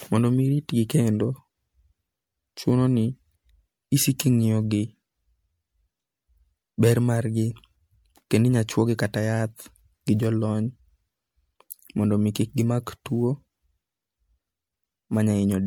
Mondo mi iritgi kendo chuno ni isik ing'iyo gi, ber mar gi kendo inya chwo gi kata yath gi jo lony mondo mi kik gimak tuo manya hinyo